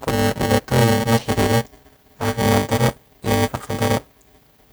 kulma dhibaatooyin la xiriira caafimaad darro iyo nafaqo darro.